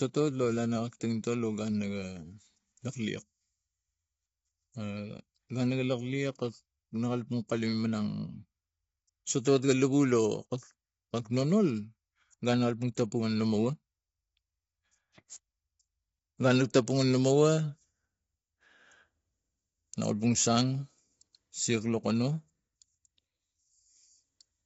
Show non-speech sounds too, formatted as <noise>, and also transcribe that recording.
sotot lana tingintol lo gun liga lak liak <hesitation> ga kalapang kaleng minang sotot lo lavu lo nonol nanal tapung lamava nanal tapung lamava a bung sang siak lokono